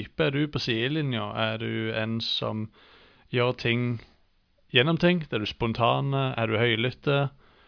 type er du på sidelinja? Er du en som gjør ting gjennom ting? Er du spontan? Er du høylytte?